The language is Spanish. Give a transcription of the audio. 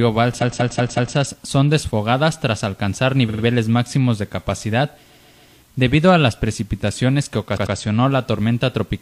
Balsas son desfogadas tras alcanzar niveles máximos de capacidad debido a las precipitaciones que ocasionó la tormenta tropical